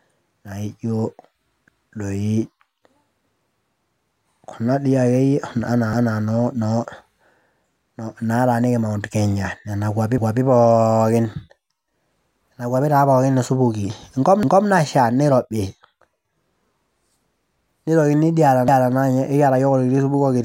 naijo doi, kuna dii akeyie anaa inoo noo , naataniki mount Kenya, nena kwapi pookin. Nena kwapi taa pookin isupuki , enkop nasha, Nairobi, ntokini dii aata , enkiata yiook orkiti supuko